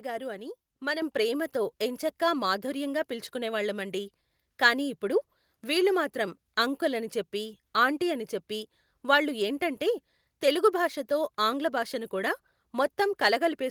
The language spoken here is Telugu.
గారు అని మనం ప్రేమతో ఎంచక్కా మాధుర్యంగా పిలుచుకునేవాళ్ళమండి కానీ ఇప్పుడు వీళ్ళు మాత్రం అంకుల్ అని చెప్పి ఆంటీ అని చెప్పి వాళ్ళు ఏంటంటే తెలుగు భాషతో ఆంగ్ల భాషను కూడా మొత్తం